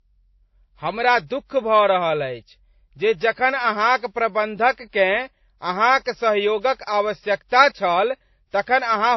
हमरा दुःख भ रहल अछि जे जखन अहाँक प्रबन्धककेँ अहाँक सहयोगक आवश्यकता छल तखन अहाँ